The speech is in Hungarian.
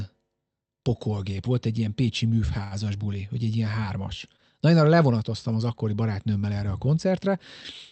pokolgép. Volt egy ilyen pécsi műfházas buli, hogy egy ilyen hármas. Na én arra levonatoztam az akkori barátnőmmel erre a koncertre,